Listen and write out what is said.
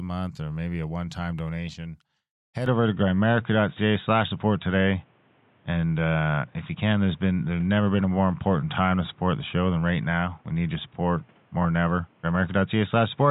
month or maybe a one time donation, head over to grimerica.ca slash support today. And uh, if you can, there's been there's never been a more important time to support the show than right now. We need your support more than ever. Grimerica.ca slash support.